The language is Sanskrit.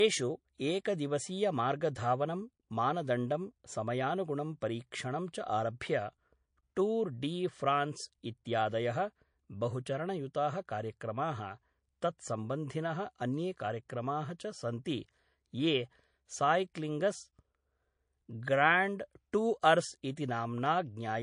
तेषु एकदिवसीयमार्गधावनं, मानदण्डं, समयानुगुणं परीक्षणं च आरभ्य टूर् डी फ्रांस् इत्यादयः बहुचरणयुताः कार्यक्रमाः तत्सम्बन्धिनः अन्ये कार्यक्रमाः च सन्ति ये सायक्लिङ्ग्स् ग्राण्ड् टूअर्स् इति नाम्ना